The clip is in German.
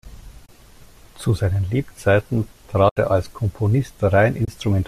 Zu seinen Lebzeiten trat er als Komponist rein instrumentaler